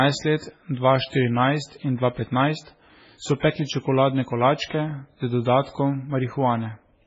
trinajst let, dva štirinajst in dva petnajst, so pekli čokoladne kolačke z dodatkom marihuane.